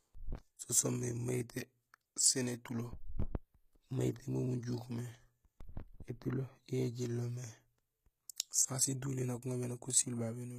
so soomé mayitee sén étulo. Mayitee mo mujuuk mé, étulo yo ijiilo mé. Sasé siduliin nak guŋamé nak usiil babé noli;